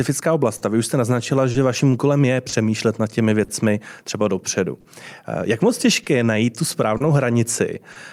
specifická oblast. A vy už jste naznačila, že vaším úkolem je přemýšlet nad těmi věcmi třeba dopředu. Eh, jak moc těžké je najít tu správnou hranici